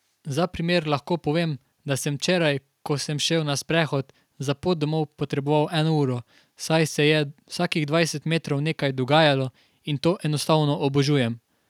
Za primer lahko povem, da sem včeraj, ko sem šel na sprehod, za pot domov potreboval eno uro, saj se je vsakih dvajset metrov nekaj dogajalo in to enostavno obožujem.